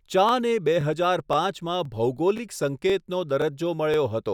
ચાને બે હજાર પાંચમાં ભૌગોલિક સંકેતનો દરજ્જો મળ્યો હતો.